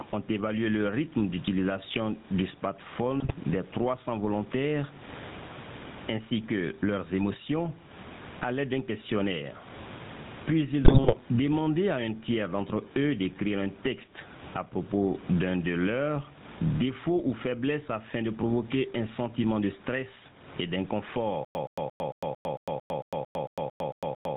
ont évalué le rythme d'utilisation du smartphone des 300 volontaires ainsi que leurs émotions à l'aide d'un questionnaire. Puis ils ont demandé à un tiers d'entre eux d'écrire un texte à propos d'un de leurs défauts ou faiblesses afin de provoquer un sentiment de stress et d'inconfort.